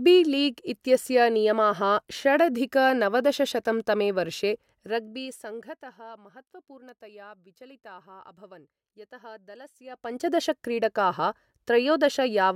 rugby league इत्यस्य नियमाः षडधिक नवदशशतं तमे वर्षे रग्बीसङ्घतः महत्त्वपूर्णतया विचलिताः अभवन्, यतः दलस्य पञ्चदश क्रीडकाः त्रयोदश यावत्